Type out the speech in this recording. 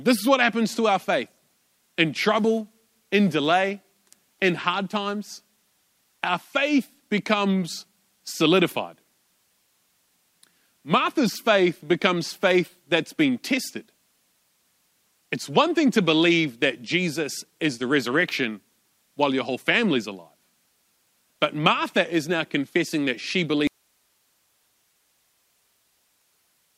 this is what happens to our faith in trouble, in delay, in hard times. Our faith becomes solidified. Martha's faith becomes faith that's been tested. It's one thing to believe that Jesus is the resurrection while your whole family's alive. But Martha is now confessing that she believes before